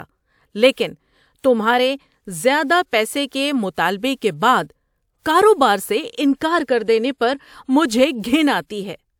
لیکن تمہارے زیادہ پیسے کے مطالبے کے بعد کاروبار سے انکار کر دینے پر مجھے گھن آتی ہے۔